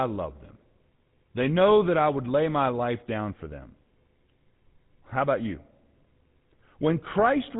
love them, they know that I would lay my life down for them. How about you? When Christ